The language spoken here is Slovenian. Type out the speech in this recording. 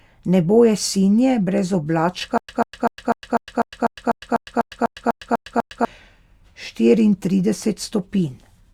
Nebo je sinje, brez oblačka, štiriintrideset stopinj.